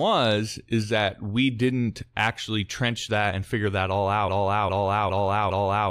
was is that we didn't actually trench that and figure that all out project